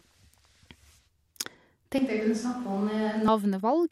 Tenkte jeg kunne snakke om navnevalg.